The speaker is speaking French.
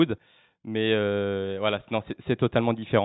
Mais euh, voilà, c'est totalement différent.